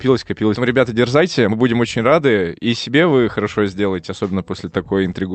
копилось, копилось Поэтому, ребята, дерзайте, мы будем очень рады. И себе вы хорошо сделаете, особенно после такой